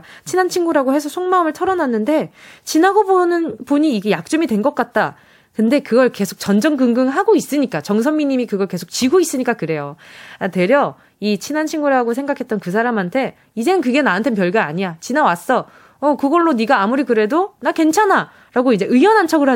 친한 친구라고 해서 속마음을 털어놨는데 지나고 보는 보니 이게 약점이 된 것 같다. 근데 그걸 계속 전전긍긍 하고 있으니까 정선미님이 그걸 계속 쥐고 있으니까 그래요. 아, 되려 이 친한 친구라고 생각했던 그 사람한테 이젠 그게 나한텐 별거 아니야. 지나왔어. 어 그걸로 네가 아무리 그래도 나 괜찮아라고 이제 의연한 척을